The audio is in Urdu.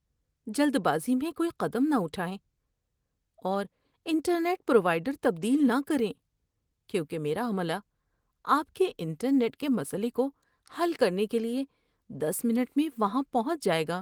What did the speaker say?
جلد بازی میں کوئی قدم نہ اٹھائیں اور انٹرنیٹ پروائیڈر تبدیل نہ کریں کیونکہ میرا عملہ آپ کے انٹرنیٹ کے مسئلے کو حل کرنے کے لیے دس منٹ میں وہاں پہنچ جائے گا۔